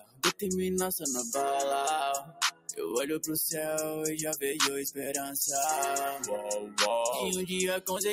Determinação na bala eu olho pro céu e já vejo esperança. Wow, wow. E um dia consegui